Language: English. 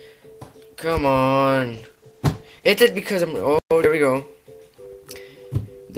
Come on. It because I'm. Oh, there we go.